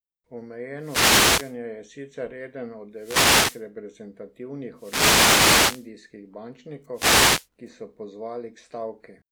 Omenjeno združenje je sicer eden od devetih reprezentativnih organov indijskih bančnikov, ki so pozvali k stavki.